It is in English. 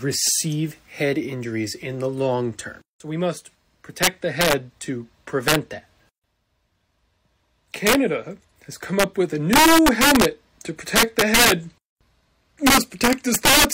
receive head injuries in the long term. So, we must protect the head to prevent that. Canada has come up with a new helmet to protect the head. Must protect his thoughts